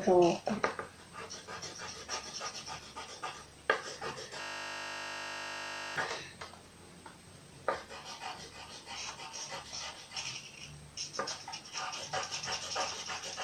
уже лодку.